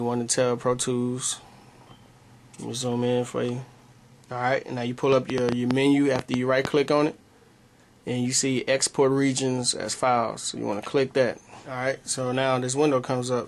want to tell Pro Tools. Let me zoom in for you. Alright, now you pull up your, your menu after you right click on it. And you see export regions as files. So you want to click that. Alright, so now this window comes up.